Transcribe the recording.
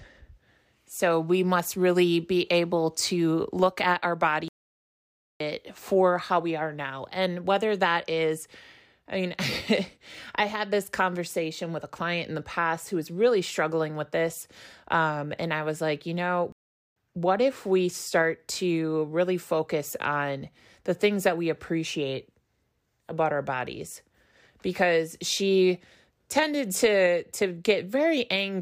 so we must really be able to look at our body it for how we are now. And whether that is, I mean, I had this conversation with a client in the past who was really struggling with this. Um, and I was like, you know, what if we start to really focus on the things that we appreciate about our bodies? Because she tended to to get very